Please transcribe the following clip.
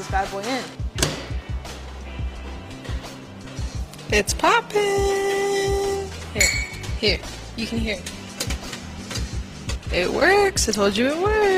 this bad boy in. It's popping. Here, here, you can hear it. It works, I told you it